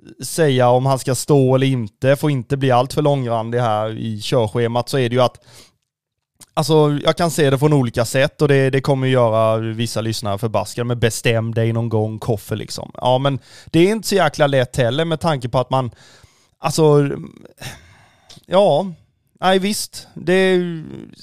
säga om han ska stå eller inte, får inte bli alltför långrandig här i körschemat, så är det ju att Alltså jag kan se det från olika sätt och det, det kommer göra vissa lyssnare förbaskade. med bestäm dig någon gång, koffe liksom. Ja men det är inte så jäkla lätt heller med tanke på att man, alltså, ja, nej visst. Det är,